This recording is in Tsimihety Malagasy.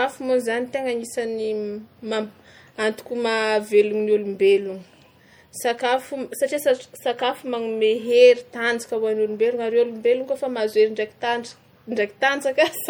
moa zany tegna agnisan'ny mamp- antoko mahavelogno olombelogno, sakafo satria satr- sakafo magnome hery, tanjaka ho an'ny olombelogno ary ôlombelogno kaofa mahazo hery ndraiky tandr- ndraiky tanjaka